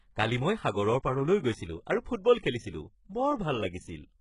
কালি মই সাগৰৰ পাৰলৈ গৈছিলো আৰু ফুটবল খেলিছিলোঁ। বৰ ভাল লাগিছিল।